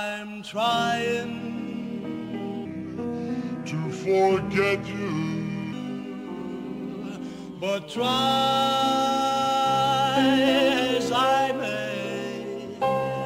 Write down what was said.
trying to forget you. But try as I may,